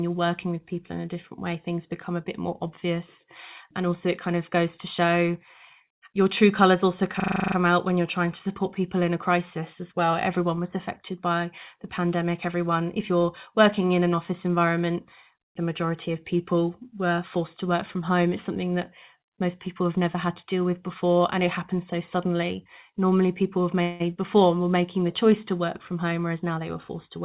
you're working with people in a different way things become a bit more obvious and also it kind of goes to show your true colors also come out when you're trying to support people in a crisis as well. Everyone was affected by the pandemic. Everyone, if you're working in an office environment, the majority of people were forced to work from home. It's something that most people have never had to deal with before and it happened so suddenly normally people have made before were making the choice to work from home whereas now they were forced to